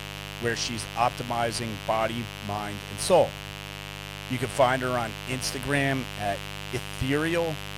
where she's optimizing body, mind, and soul. You can find her on Instagram at Ethereal